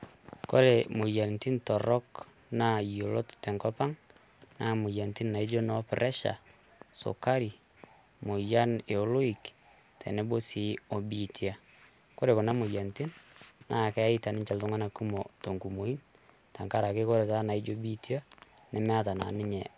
Ore imoyiaritin torrok na yiolot tenkop ang',na moyiaritin naijo noo pressure ,sukari, moyian e oloik tenebo si obiitia. Kore kuna moyiaritin, na keita ninche iltung'anak kumok tenkumoyu, tankaraki ore taa naijo biitia, nemeeta na ninye